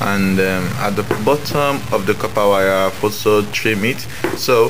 and um, at the bottom of the copper wire i've also trimmed it so